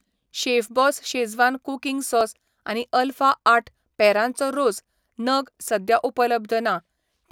Chef Boss schezwan cooking sauce आनी alpha आठ पेरांचो रोस नग सद्या उपलब्ध ना,